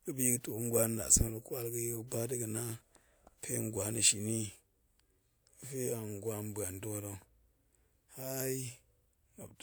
pe bi ga̱ too ngwa nna̱ ndasa̱na̱ nga̱ kwal ga̱yi, ba da̱ ga̱ nga̱ kwal ga̱yi ba da̱ga̱ na pengwana shini ga̱fe a ngwa buan too ta̱, hai muop